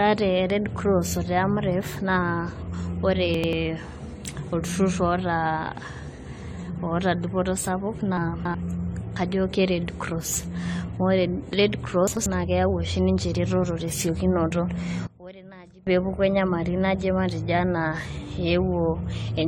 taa te Red cross oo te Amref naa ore olturrur oota dupoto sapuk naa kajo ke red cross amu ore red cross naa keyau ninche ereteto tesiokinoto ore naaji peepuku enyamali naje enaa eyewuo